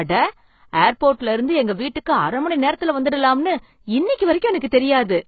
அட! ஏர்போர்ட்ல இருந்து எங்க வீட்டுக்கு அர மணிநேரத்துல வந்துடலாம்னு இன்னிக்கு வரைக்கும் எனக்குத் தெரியாது.